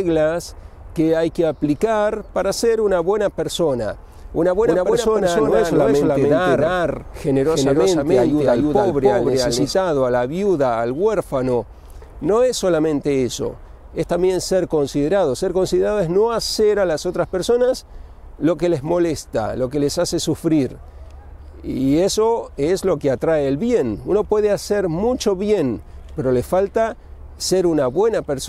reglas que hay que aplicar para ser una buena persona. Una buena persona no es solamente dar, generosamente ayuda al pobre, al necesitado, a la viuda, al huérfano. No es solamente eso, es también ser considerado. Ser considerado es no hacer a las otras personas lo que les molesta, lo que les hace sufrir. Y eso es lo que atrae el bien. Uno puede hacer mucho bien, pero le falta ser una buena